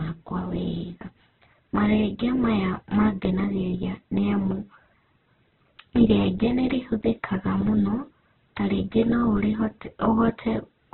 makwa wega. Marenge maya mangenagĩria nĩamu irenge nĩrĩhũthĩkaga mũno, tarĩngĩ no ũrĩ ũhote